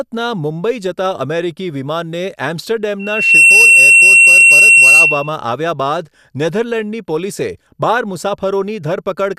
ભારતના મુંબઈ જતાં અમેરિકી વિમાનને એમ્સ્ટરડેમના શિફોલ એરપોર્ટ પર પરત વળાવવામાં આવ્યાં બાદ નેધરલેન્ડની પોલીસે બાર મુસાફરોની ધરપકડ